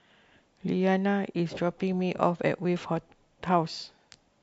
Leanna is dropping me off at Wave House